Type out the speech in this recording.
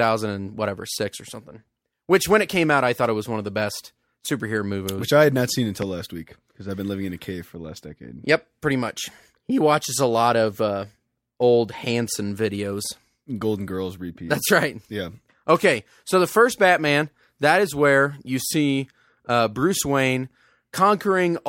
2000 and whatever, 6 or something. Which when it came out, I thought it was one of the best superhero movies. Which I had not seen until last week because I've been living in a cave for the last decade. Yep, pretty much. He watches a lot of uh, old Hanson videos. Golden Girls repeat. That's right. Yeah. Okay, so the first Batman, that is where you see uh, Bruce Wayne conquering